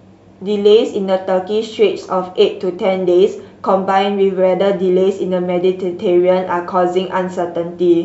delays in the Turkish straits of eight to ten days combined with weather delays in the Mediterranean are causing uncertainty